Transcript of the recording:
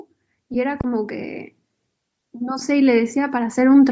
y era como que no sé, y le decía para hacer un